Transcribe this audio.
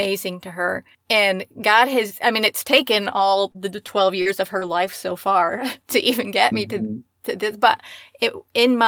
amazing to her. And God has, I mean, it's taken all the 12 years of her life so far to even get me mm-hmm. to, to this. But it, in